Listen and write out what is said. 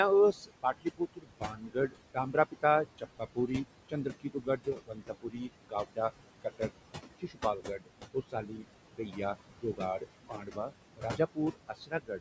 ٲس ،Pataliputra, Bangarh, Tamralipta, Champapuri, Chandraketugarh, Dantapuri, Gauda, Cuttack, Sisupalgarh, Tosali, Gaya, Jaugada, Pandua, Rajapur, اَسرا گَڑھ